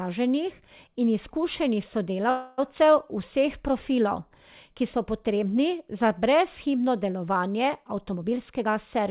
izobraženih in izkušenih sodelavcev vseh profilov, ki so potrebni za brezhibno delovanje avtomobilskega